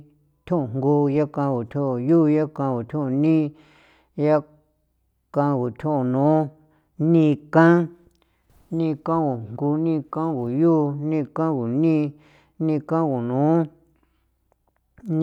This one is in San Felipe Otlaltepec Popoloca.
thjon jngu, yakaguan thjon yu, ya kangu thjon nii, ya kangu thjon nu, nii kan, nii kaguan jngu, ni kaguan yu, nii kaguan ni, nii kaguan nu, nii